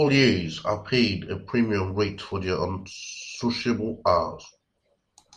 hauliers are paid a premium rate for their unsociable hours.